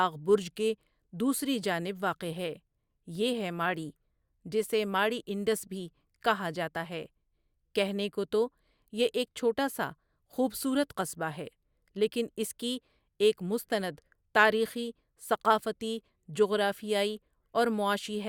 برج کے دوسری جانب واقع ہے یہ ہے ماڑی جسے ماڑٰی انڈس بھی کہا جاتا ہے کہنے کو تو یہ ایک چھوٹا سا خوب صورت قصبہ ہے لیکن اس کی ایک مستند تاریخی، ثقافتی، جغرافیائی اور معاشی